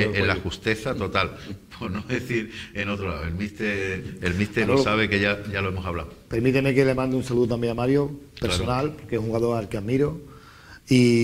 eh, en, la justeza total, por no decir en otro lado. El míster, el mister lo sabe que ya, ya lo hemos hablado. Permíteme que le mande un saludo también a Mario, personal, que es un jugador al que admiro. Y